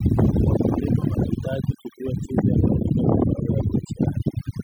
Wakulima wanahitaji kujua jinsi ya kuandika mipango ya biashara.